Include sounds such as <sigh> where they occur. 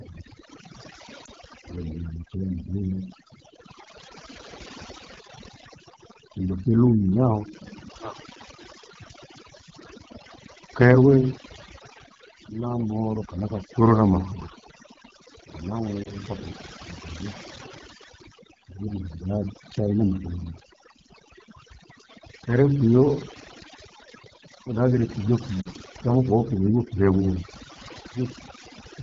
ni njiwa chai. Hera mimina ni chai ya mariva, nikahawa eeh! kindu kilumia haonii ni marughu va- kerwe na moro kana kakorwo na mafura. Kana <unintelligible> kwakuntifuna na nguku nahirima hiacha ina mabore herekwio kulaghire kijo kiyoo chavokoo kiregwe- kiregwe vie